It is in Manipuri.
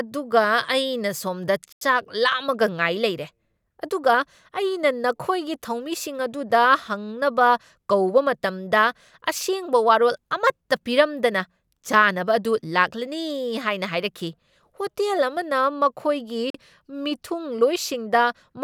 ꯑꯗꯨꯒ ꯑꯩꯅ ꯁꯣꯝꯗ ꯆꯥꯛ ꯂꯥꯝꯃꯒ ꯉꯥꯏ ꯂꯩꯔꯦ ꯫ ꯑꯗꯨꯒ ꯑꯩꯅ ꯅꯈꯣꯏꯒꯤ ꯊꯧꯃꯤꯁꯤꯡ ꯑꯗꯨꯗ ꯍꯪꯅꯕ ꯀꯧꯕ ꯃꯇꯝꯗ, ꯑꯁꯦꯡꯕ ꯋꯥꯔꯣꯜ ꯑꯃꯠꯇ ꯄꯤꯔꯝꯗꯅ ꯆꯥꯅꯕ ꯑꯗꯨ ꯂꯥꯛꯂꯅꯤ ꯍꯥꯏꯅ ꯍꯥꯏꯔꯛꯈꯤ ꯫ ꯍꯣꯇꯦꯜ ꯑꯃꯅ ꯃꯈꯣꯏꯒꯤ ꯃꯤꯊꯨꯡꯂꯣꯏꯁꯤꯡꯗ